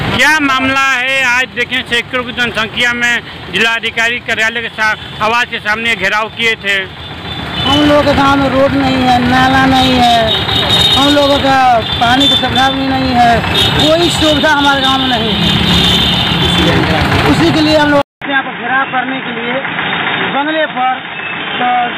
क्या मामला है आज देखें सैकड़ों की जनसंख्या में जिलाधिकारी कार्यालय के आवास के सामने घेराव किए थे हम लोगों के गांव में रोड नहीं है नाला नहीं है हम लोगों का पानी की सुविधा भी नहीं है कोई सुविधा हमारे गांव में नहीं है उसी के लिए हम लोग आए थे यहाँ पर घेराव करने के लिए बंगले पर तो